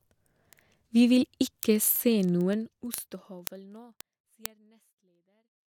- Vi vil ikke se noen ostehøvel nå, sier nestleder